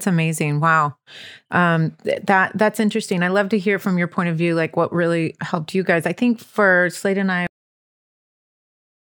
amazing. Wow. Um, th- that that's interesting. I love to hear from your point of view like what really helped you guys. I think for Slade and I was